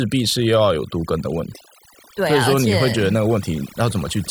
必是又要有独根的问题。对，所以说你会觉得那个问题要怎么去